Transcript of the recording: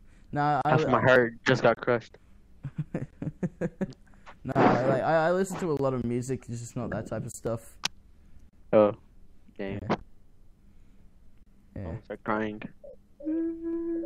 Nah, I, Half my heart just got crushed. no, I, like I, I, listen to a lot of music, it's just not that type of stuff. Oh, damn. Yeah. Yeah. I start crying.